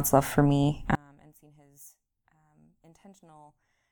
love for me um, and seen His um, intentional